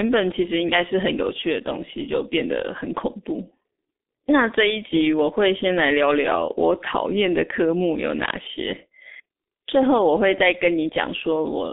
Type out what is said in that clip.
本其实应该是很有趣的东西，就变得很恐怖。那这一集我会先来聊聊我讨厌的科目有哪些，最后我会再跟你讲说我